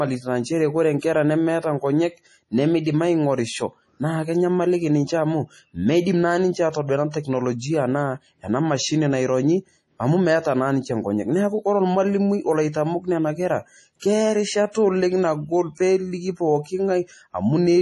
nyamalitin aa nchere ore nkera nemeta nkonyek nemeidim adolisho na kenyamaliki ninche amu meidim na ninche aingura teknologia naa enamshini naironyi amu metaa na ninche nkonyek, neaku ore ena mashini naironyi ore ormalimui olo aitomok nona kera keya erishata oleng nagol peliki pooki ngae amu eneliki